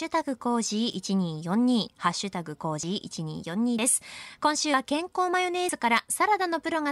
ュタグコージー1242、ハッシュタグコージー1242です。今週は健康マヨネーズからサラダのプロが